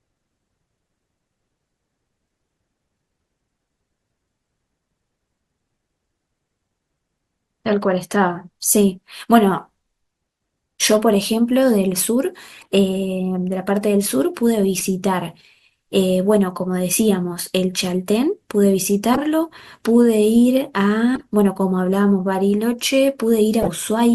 tal cual estaba. Sí. Bueno, yo, por ejemplo, del sur, eh, de la parte del sur, pude visitar. Eh, bueno, como decíamos, el Chaltén, pude visitarlo, pude ir a, bueno, como hablábamos, Bariloche, pude ir a Ushuaia,